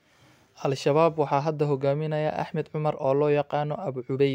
Al-Shabab waxaa hadda hogaamiya Axmad Cumar oo loo yaqaan Abu Cubeyda.